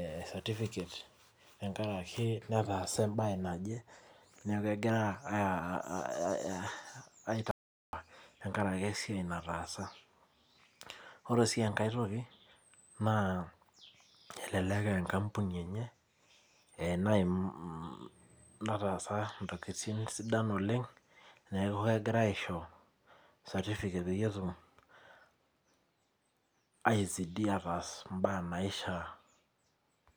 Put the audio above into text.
certificate tenkaraki netaasa ebae naje. Neeku kegira ai tenkaraki esiai nataasa. Ore si enkae toki naa, elelek enkampuni enye ena nataasa intokiting sidan oleng, neeku kegirai aisho certificate peyie etum ai zidi ataas imbaa naishaa.